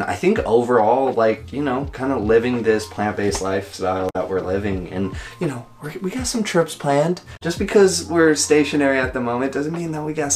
I think overall, like, you know, kind of living this plant-based lifestyle that we're living. And, you know, we got some trips planned. Just because we're stationary at the moment doesn't mean that we got